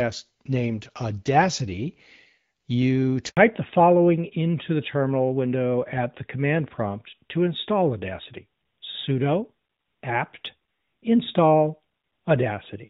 named Audacity, you type the following into the terminal window at the command prompt to install Audacity sudo apt install Audacity,